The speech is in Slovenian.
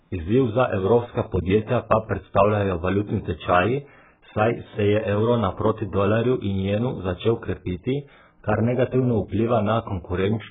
Izziv za evropska podjetja pa predstavljajo valutni tečaji, saj se je evro naproti dolarju in jenu začel krepiti, kar negativno vpliva na konkurenčnost